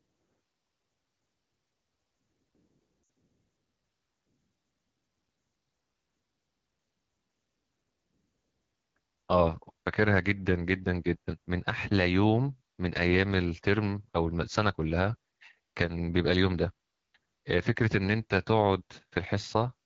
اه فاكرها جدا جدا جدا من احلى يوم من ايام الترم او الم- السنه كلها كان بيبقى اليوم ده آه، فكره ان انت تقعد في الحصه